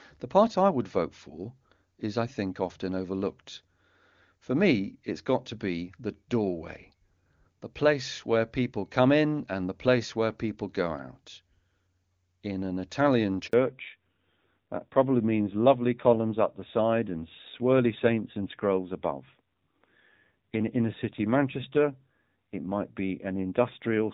The part I would vote for is, I think, often overlooked. For me, it's got to be the doorway, the place where people come in and the place where people go out. In an Italian church, that probably means lovely columns up the side and swirly saints and scrolls above. In inner city Manchester, it might be an industrial